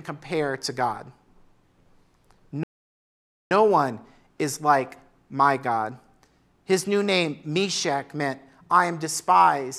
compare to God? No one is like my God. His new name, Meshach, meant, I am despised